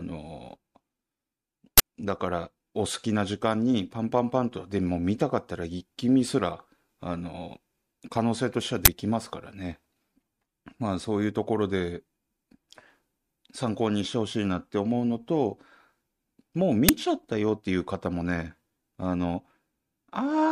のだからお好きな時間にパンパンパンとでも見たかったら一気見すらあの可能性としてはできますからね。まあそういうところで参考にしてほしいなって思うのともう見ちゃったよっていう方もねあのあ